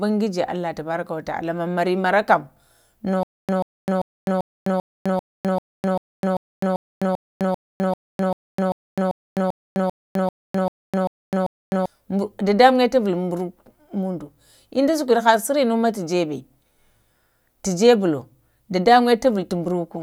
ubangiji allah tabaraka wata'alah, allah man mari-marə kəm nohghiyo dadamuŋya tavaluŋ uŋdo, inda sheku ɗə ha surunəe tu jebe, tujebulo dada muŋya tuvuluŋ uŋdu,